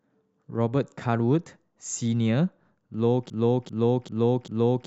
Robet Wood Senior Low Kim